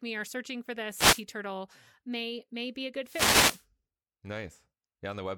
me are searching for this, TeaTurtle may may be a good fit for you. Nice. Yeah, on the